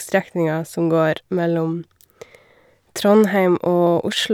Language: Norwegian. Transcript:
togstrekninga som går mellom Trondheim og Oslo.